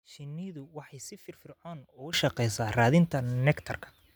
Shinnidu waxay si firfircoon ugu shaqeysaa raadinta nectar.